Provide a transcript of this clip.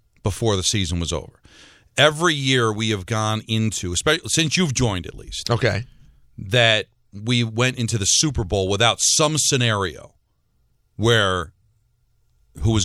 before the season was over every year we have gone into, especially since you've joined at least. Okay. That we went into the Super Bowl without some scenario where who was